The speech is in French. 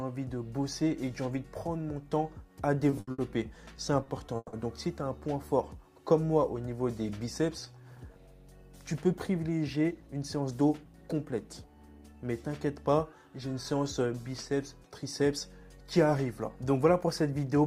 envie de bosser et que j'ai envie de prendre mon temps à développer. C'est important. Donc si tu as un point fort comme moi au niveau des biceps, tu peux privilégier une séance d'eau complète. Mais t'inquiète pas, j'ai une séance euh, biceps, triceps qui arrive là. Donc voilà pour cette vidéo,